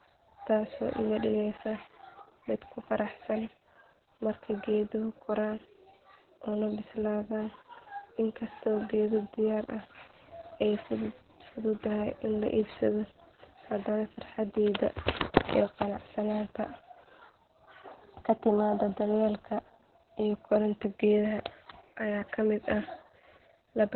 taasoo iga dhigaysa mid ku faraxsan marka geeduhu koraan una bislaadaan in kastoo geedo diyaar ah ay fududahay in la iibsado hadana farxadda iyo qanacsanaanta ka timaadda daryeelka iyo korinta geedaha ayaa ah mid aan la